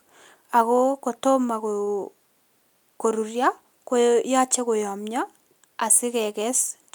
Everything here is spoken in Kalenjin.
ago kotomo ko korurio ko koyoche koyomio asikekes,